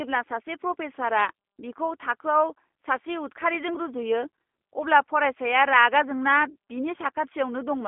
जेब्ला सासे प्र'फेसारआ बिखौ थाखोआव सासे उद्खारिजों रुजुयो, अब्ला फरायसाया रागा जोंना बिनि साखाथियावनो दंमोन।